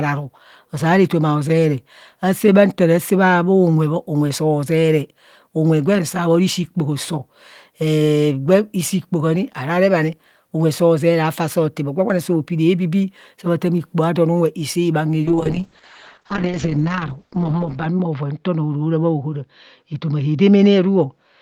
mararu ozeara etoma ezeree, asaa ntasaa bhu nwe bho unwa so zeree, unwe gwen saa bho ro ishii kpohu sob err gwem ishii kpoho ani ara reb ani unwe soo zeree afaa so tibo gwa gwane so tongbo ebibii khatama ikpoho andonunme isi bhang heyo ani, ha re zeng na arumo voi nto onoo ora ra bhaohora etoma hadamana aruo